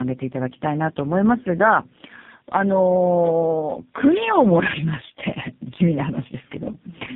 上げていただきたいなと思いますがあのー、栗をもらいまして地味な話ですけど